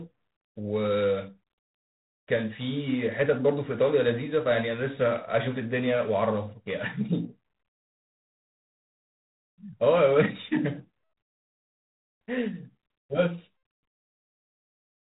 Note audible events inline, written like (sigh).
وكان في حتت برضه في ايطاليا لذيذه فيعني انا لسه اشوف الدنيا واعرفك يعني (laughs) اه يا باشا بس